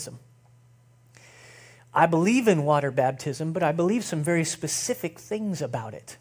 I believe in water baptism, but I believe some very specific things about it